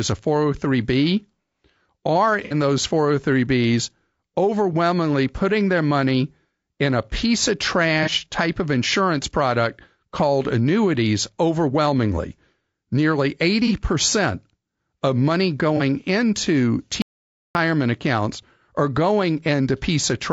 as a 403b are in those 403bs overwhelmingly putting their money in a piece of trash type of insurance product called annuities overwhelmingly. Nearly 80% of money going into teacher retirement accounts are going into piece of